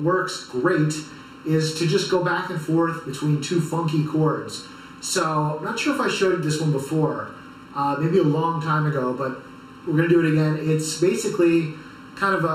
works great is to just go back and forth between two funky chords. So I'm not sure if I showed you this one before, uh, maybe a long time ago, but we're going to do it again. It's basically kind of